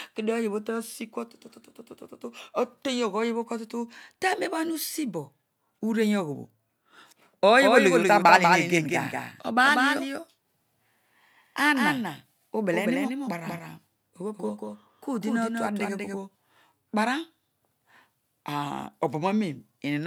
Kedio ooy obho ta sikua tutum ateyogh ooyobho tutu ta neŋ obia ana usi boh ureyogh obho ooy obho ologhiobho tabaal uni again ga obaldio ana ubeleni rookparam ughilkua kodi natha heghe akolkua kpanam aah obamamem inon